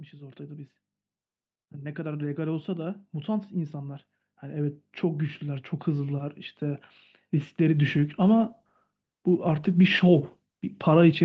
ortada biz. Hani ne kadar legal olsa da mutant insanlar. Hani evet çok güçlüler, çok hızlılar, işte riskleri düşük ama bu artık bir şov. Bir para